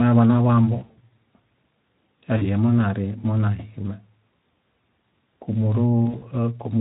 maeḃanaḃambo, yahie monari monahime: kúmoro kúmoro